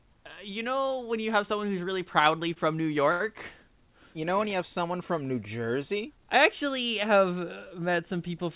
uh, you know when you have someone who's really proudly from New York you know when you have someone from New Jersey? I actually have met some people